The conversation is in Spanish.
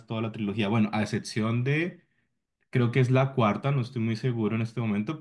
toda la trilogía. Bueno, a excepción de, creo que es la cuarta, no estoy muy seguro en este momento,